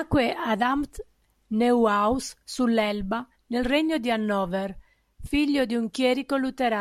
Nacque ad Amt Neuhaus sull'Elba nel Regno di Hannover, figlio di un chierico luterano.